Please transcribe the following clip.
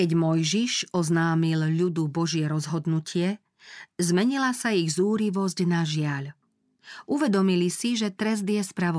Keď Mojžiš oznámil ľudu Božie rozhodnutie, zmenila sa ich zúrivosť na žiaľ. Uvedomili si, že trest je